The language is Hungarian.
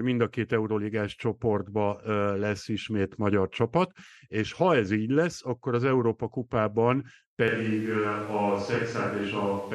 mind a két Euroligás csoportba lesz ismét magyar csapat, és ha ez így lesz, akkor az Európa kupában pedig a Szexárd és a